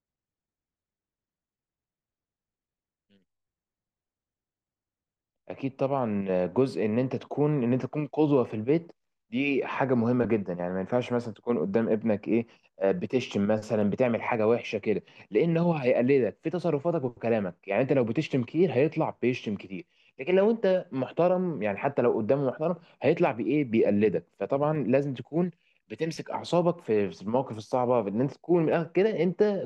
اكيد طبعا جزء ان انت تكون ان انت تكون قدوه في البيت دي حاجه مهمه جدا يعني ما ينفعش مثلا تكون قدام ابنك ايه آه، بتشتم مثلا بتعمل حاجه وحشه كده لان هو هيقلدك في تصرفاتك وكلامك يعني انت لو بتشتم كتير هيطلع بيشتم كتير لكن لو انت محترم يعني حتى لو قدامه محترم هيطلع بايه بيقلدك فطبعا لازم تكون بتمسك اعصابك في في المواقف الصعبه في ان انت تكون من الاخر كده انت